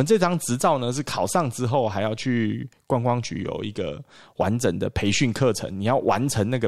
这张执照呢是考上之后还要去观光局有一个完整的培训课程，你要完成那个